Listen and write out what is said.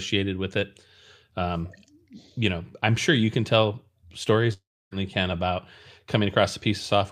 associated with it. Um, you know, I'm sure you can tell stories, certainly can about coming across a piece of software